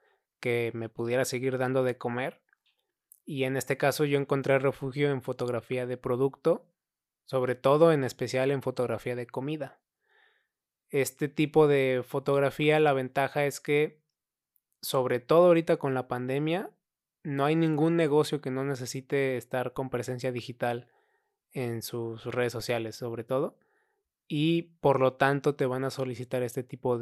que me pudiera seguir dando de comer y en este caso yo encontré refugio en fotografía de producto, sobre todo en especial en fotografía de comida. Este tipo de fotografía, la ventaja es que, sobre todo ahorita con la pandemia, no hay ningún negocio que no necesite estar con presencia digital en sus redes sociales, sobre todo, y por lo tanto te van a solicitar este tipo